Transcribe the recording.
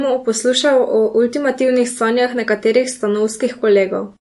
poslušal o ultimativnih sanjah nekaterih stanovskih kolegov.